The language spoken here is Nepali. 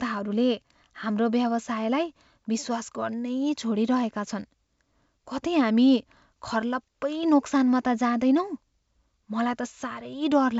उपभोक्ताहरूले हाम्रो व्यवसायलाई विश्वास गर्नै छोडिरहेका छन्। कतै हामी खर्लप्पै नोक्सानमा त जाँदैनौँ? मलाई त साह्रै डर